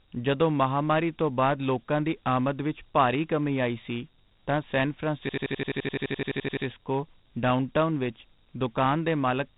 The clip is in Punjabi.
ਜਦੋਂ ਮਹਾਂਮਾਰੀ ਤੋਂ ਬਾਅਦ ਲੋਕਾਂ ਦੀ ਆਮਦ ਵਿੱਚ ਭਾਰੀ ਕਮੀ ਆਈ ਸੀ ਤਾਂ ਸੈਨ ਫਰਾਂਸਿਸਕੋ ਡਾਊਨਟਾਊਨ ਵਿੱਚ ਦੁਕਾਨ ਦੇ ਮਾਲਕ